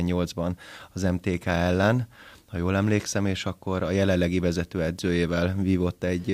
az MTK ellen, ha jól emlékszem, és akkor a jelenlegi vezetőedzőjével vívott egy